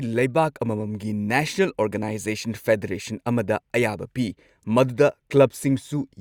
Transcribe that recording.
ꯂꯩꯕꯥꯛ ꯑꯃꯃꯝꯒꯤ national organisation federation ꯑꯃꯗ ꯑꯌꯥꯕ ꯄꯤ ꯃꯗꯨꯗ ꯀ꯭ꯂꯕꯁꯤꯡꯁꯨ